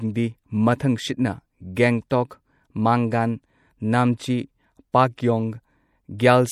ꯃꯊꯪꯁꯤꯠꯅ ꯒꯦꯡꯇꯣꯛ, ꯃꯥꯡꯒꯟ, ꯅꯥꯝꯆꯤ, ꯄꯥꯛꯌꯣꯡ,